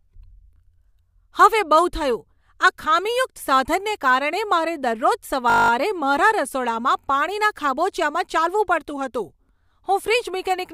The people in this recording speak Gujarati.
હવે બહુ થયું, આ ખામીયુક્ત સાધનને કારણે મારે દરરોજ સવારે મારા રસોડામાં પાણીના ખાબોચિયામાં ચાલવું પડતું હતું! હું ફ્રિજ મિકેનિકને